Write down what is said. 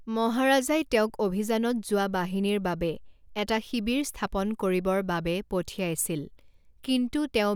মহাৰাজাই তেওঁক অভিযানত যোৱা বাহিনীৰ বাবে এটা শিবিৰ স্থাপন কৰিবৰ বাবে পঠিয়াইছিল, কিন্তু তেওঁ